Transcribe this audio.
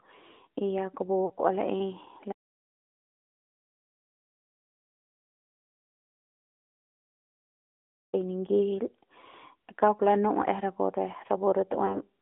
y ya kupu kua laei maei ningijil kauk lanu'u es rapu re tu'uem